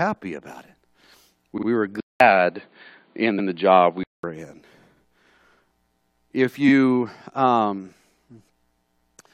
happy about it. We were glad in the job we were in if you um,